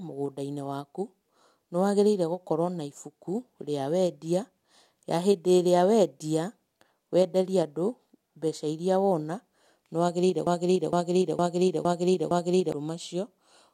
mũgũnda-inĩ waku. Nĩwagĩrĩire gũkorwo na ibuku rĩa wendia, ya hĩndĩ ĩrĩa wendia wenderia andũ mbeca iria wona, nĩwagĩrĩire macio.